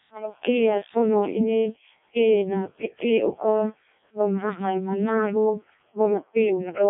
Kalp kea sona ini e na kakeuk ka boma hahae manalu boma teu na